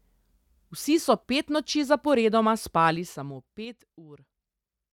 Vsi so pet noči zaporedoma spali samo pet ur.